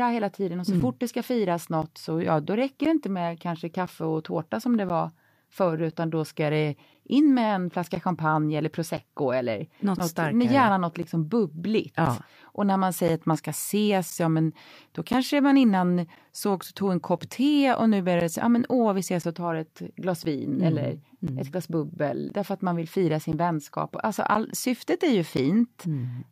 hela tiden och så mm. fort det ska firas något så ja, då räcker det inte med kanske kaffe och tårta som det var förr, utan då ska det in med en flaska champagne eller prosecco eller något, något starkare. gärna något liksom bubbligt. Ja. Och när man säger att man ska ses, ja men då kanske man innan sågs och tog en kopp te och nu är det så, ja men åh vi ses och tar ett glas vin mm. eller mm. ett glas bubbel, därför att man vill fira sin vänskap. Alltså all, syftet är ju fint, mm.